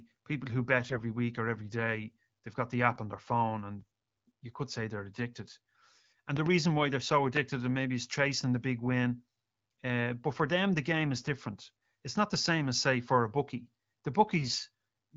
people who bet every week or every day, they've got the app on their phone, and you could say they're addicted. And the reason why they're so addicted and maybe is chasing the big win. Uh, but for them, the game is different. It's not the same as, say, for a bookie. The bookies